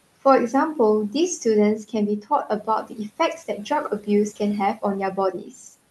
for example these students can be taught about the effects that drug abuse can have on their bodies